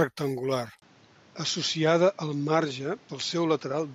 rectangular, associada al marge pel seu lateral